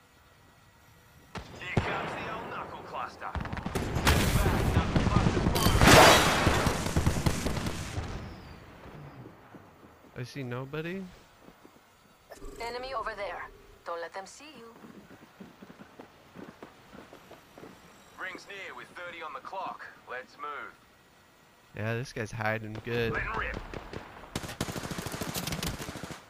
I see nobody. Enemy over there. Don't let them see you. here with 30 on the clock. Let's move. Yeah, this guy's hiding good.